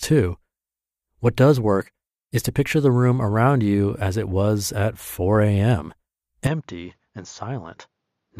too. What does work is to picture the room around you as it was at 4 a.m. empty and silent.